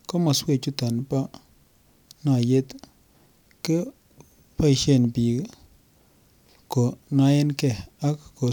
komoswechuton bo noyeet koboisien bik ko nooen ge ak